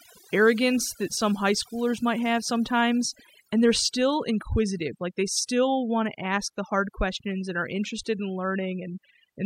arrogance that some high schoolers might have sometimes and they're still inquisitive like they still want to ask the hard questions and are interested in learning and and